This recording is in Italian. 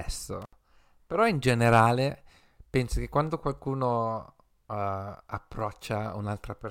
spesso. Però in generale penso che quando qualcuno uh, approccia un'altra